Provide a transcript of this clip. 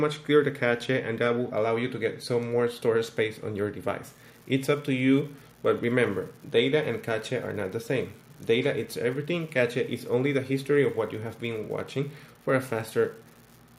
much clear the cache and that will allow you to get some more storage space on your device. It's up to you, but remember, data and cache are not the same. Data is everything, cache is only the history of what you have been watching for a faster